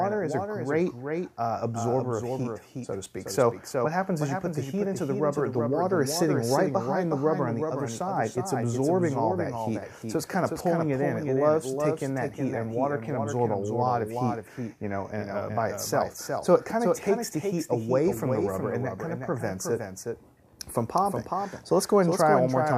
in it, water is a great uh, absorber of heat, so to speak. So what happens is you put the heat into the rubber, the water is sitting right behind the rubber on the other side. It's absorbing all that heat. So it's kind of pulling it in. It loves to take in that heat and water can absorb a lot of heat you know, uh, uh by itself. So it kind of takes the heat away from the rubber and that kind of prevents it from popping. So let's go ahead and try it